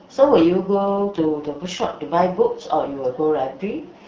so will you go to the book shop to buy books or you will go library